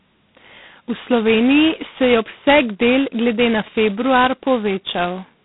V Sloveniji se je obseg del glede na februar povečal.